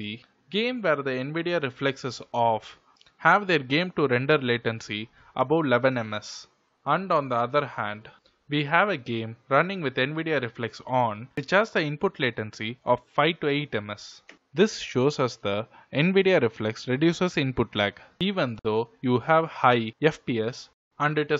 see, game where the NVIDIA Reflex is off have their game to render latency above 11 ms. And on the other hand, we have a game running with NVIDIA Reflex on which has the input latency of 5 to 8 ms. This shows us the NVIDIA Reflex reduces input lag even though you have high FPS and it is